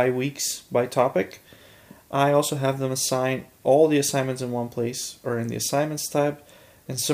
weeks, by topic, I also have them assign all the assignments in one place or in the assignments tab. And